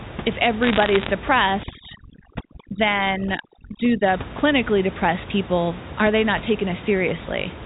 if everybody's depressed then do the clinically depressed people are they not taking us seriously